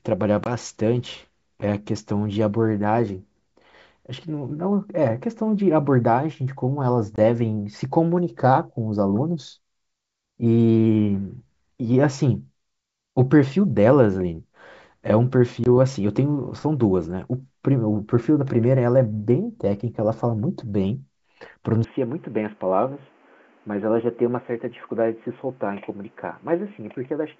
trabalhar bastante é a questão de abordagem. Acho que não, não é a questão de abordagem, de como elas devem se comunicar com os alunos. E, e assim, o perfil delas, Aline, é um perfil assim, eu tenho, são duas, né? O, prim- o perfil da primeira, ela é bem técnica, ela fala muito bem pronuncia muito bem as palavras, mas ela já tem uma certa dificuldade de se soltar em comunicar. Mas assim, é porque ela acho